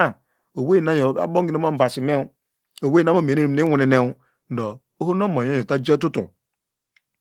ewenanyo abo kru ombasime owey na abo mene inunu inwunene ndo ohonu omonyo omon mamu ina ewenanyo abo kru ombasime owey na abo mene inunu inwunene ndo ohonu otajatuto